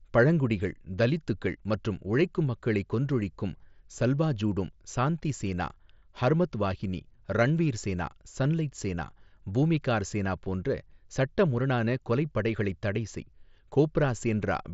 பழங்குடிகள் தலித்துக்கள் மற்றும் உழைக்கும் மக்களைக் கொன்றொழிக்கும் சல்வாஜூடும் சாந்தி சேனா ஹர்மத்வாஹினி ரண்வீர் சேனா சன்லைட் சேனா பூமிகார் சேனா போன்ற சட்டமுரணான கொலைப் படைகளைத் தடைசெய் கோப்ரா சேண்ரா